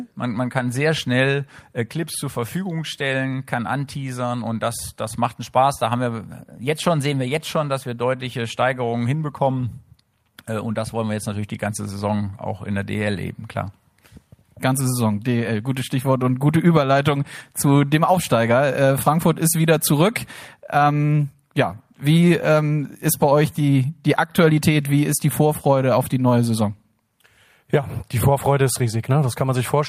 Man, man kann sehr schnell äh, Clips zur Verfügung stellen, kann anteasern und das, das macht einen Spaß. Da haben wir jetzt schon, sehen wir jetzt schon, dass wir deutliche Steigerungen hinbekommen. Äh, und das wollen wir jetzt natürlich die ganze Saison auch in der DL eben, klar ganze Saison. DL, gutes Stichwort und gute Überleitung zu dem Aufsteiger. Äh, Frankfurt ist wieder zurück. Ähm, ja, wie ähm, ist bei euch die, die Aktualität? Wie ist die Vorfreude auf die neue Saison? Ja, die Vorfreude ist riesig. Ne? Das kann man sich